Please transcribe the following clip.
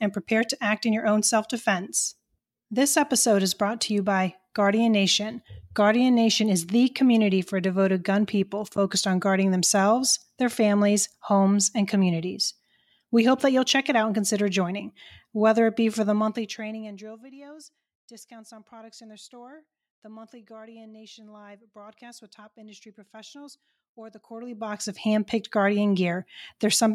and prepared to act in your own self defense. This episode is brought to you by Guardian Nation. Guardian Nation is the community for devoted gun people focused on guarding themselves, their families, homes, and communities. We hope that you'll check it out and consider joining, whether it be for the monthly training and drill videos, discounts on products in their store, the monthly Guardian Nation Live broadcast with top industry professionals, or the quarterly box of hand-picked Guardian gear. There's something